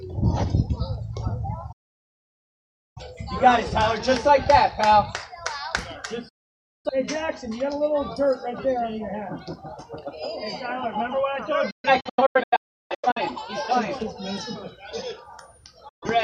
You got it, Tyler. Just like that, pal. Just Hey, Jackson, you got a little dirt right there on your hand. Hey, Tyler, remember what I told you? Jack, don't worry about it. He's playing. He's playing. ready.